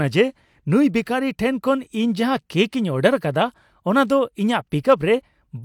ᱡᱮ ᱱᱩᱭ ᱵᱮᱠᱟᱨᱤ ᱴᱷᱮᱱ ᱠᱷᱚᱱ ᱤᱧ ᱡᱟᱦᱟᱸ ᱠᱮᱹᱠ ᱤᱧ ᱚᱰᱟᱨ ᱟᱠᱟᱫᱟ, ᱚᱱᱟ ᱫᱚ ᱤᱧᱟᱹᱜ ᱯᱤᱠᱟᱯ ᱨᱮ